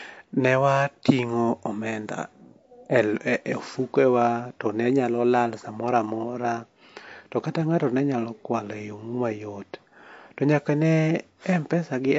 ne wating'o omenda e ofuke wa to ne nyalo lal samoro amora. To kata ng'ato ne nyalo kwalo e yo moro mayot. To nyaka ne MPesa gi